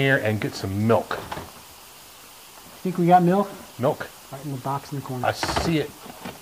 here and get some milk. Think we got milk? Milk. Right in the box in the corner. I see it.